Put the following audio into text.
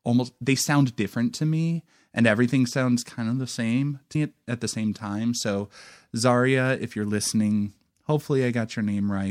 almost they sound different to me and everything sounds kind of the same me at, at the same time. So, Zaria, if you're listening, hopefully I got your name